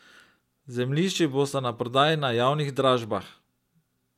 Zemljišči bosta naprodaj na javnih dražbah.